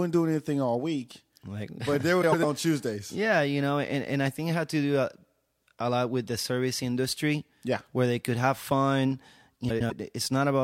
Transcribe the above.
do anything all week like but they were there on tuesdays yeah you know and, and i think it had to do a, a lot with the service industry yeah where they could have fun you know it, it's not about